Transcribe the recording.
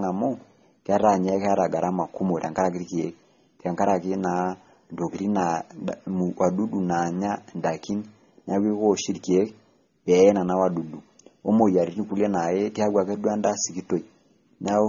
amu ketaa ninye keeta gharama kumok tenkaraki ilkeek tengaraki naa intokitin naa  wadudu naanya ndakin neaku keoshi ilkeek peeye nena wadudu omuoyaritin kulie naa keaku ake duo endaa sikitoi neaku